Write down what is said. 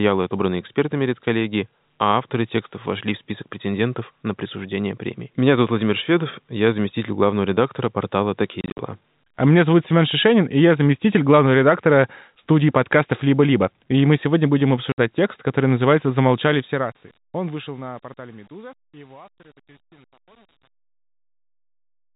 отобраны экспертами «Редколлегии», а авторы текстов вошли в список претендентов на присуждение премии. Меня зовут Владимир Шведов, я заместитель главного редактора портала «Такие дела». А меня зовут Семен Шишенин, и я заместитель главного редактора студии подкастов «Либо-либо». И мы сегодня будем обсуждать текст, который называется «Замолчали все рации». Он вышел на портале «Медуза», и его авторы — это Кристина Сафонова и Максим Солопов. И это